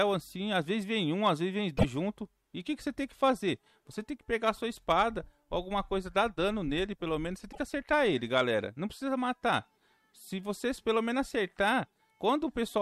assim. Às vezes vem um, às vezes vem dois junto. E o que, que você tem que fazer? Você tem que pegar sua espada alguma coisa dá dano nele, pelo menos você tem acertar ele, galera. Não precisa matar. Se vocês pelo menos acertar, quando o pessoal